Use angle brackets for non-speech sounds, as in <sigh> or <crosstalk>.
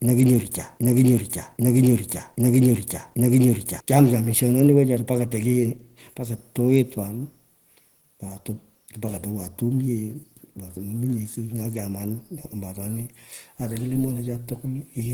nyo konyorucha, kyamcha mishononi wechara mpaka tokey <hesitation> mpaka toyetwan, put ku mpaka to wan tum yee, akumominye kigh nyo kyamanin ombo atoni, ata chini le monungecha tukwul,